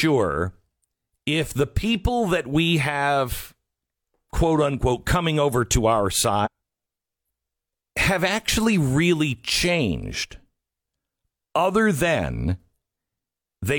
sure if the people that we have quote unquote coming over to our side have actually really changed other than they